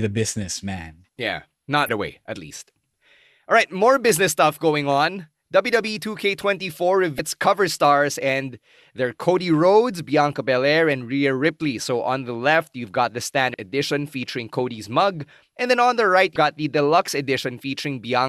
the business man. Yeah, not away at least. All right, more business stuff going on. WWE 2K24 revealed its cover stars, and they're Cody Rhodes, Bianca Belair, and Rhea Ripley. So on the left, you've got the standard edition featuring Cody's mug, and then on the right, got the deluxe edition featuring Bianca